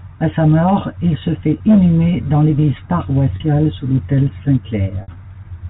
À sa mort, il se fait inhumer dans l'église paroissiale, sous l'autel Saint-Clair.